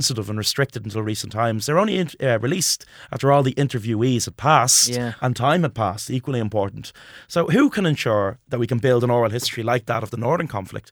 sensitive and restricted until recent times they're only uh, released after all the interviewees had passed yeah. and time had passed, equally important. So, who can ensure that we can build an oral history like that of the Northern conflict?